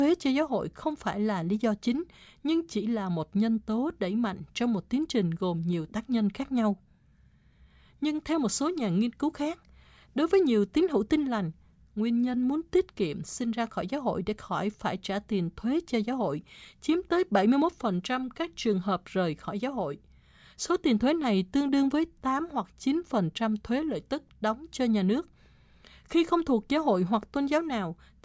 thuế cho giáo hội không phải là lý do chính, nhưng chỉ là một nhân tố đẩy mạnh trong một tiến trình gồm nhiều tác nhân khác nhau. Nhưng theo một số nhà nghiên cứu khác, Đối với nhiều tín hữu tin lành, nguyên nhân muốn tiết kiệm sinh ra khỏi giáo hội để khỏi phải trả tiền thuế cho giáo hội, chiếm tới 71% các trường hợp rời khỏi giáo hội. Số tiền thuế này tương đương với 8 hoặc 9% thuế lợi tức đóng cho nhà nước. Khi không thuộc giáo hội hoặc tôn giáo nào